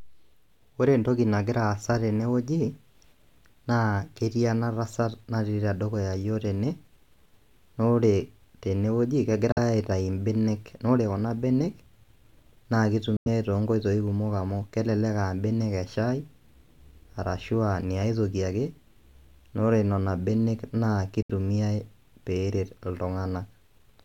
Ore entoki nagira aasa tene wueji naa ketii ena tasat naatii tedukuya iyiook tene naa ore tene wueji naa kegirae aitayu mbenek. Naa ore kuna benek naa kitumiay too nkoitoi kumok oleng amu kelelek aa mbenek eshai arashu iniay toki ake naa ore nena benek naa kitumiay peret iltunganak.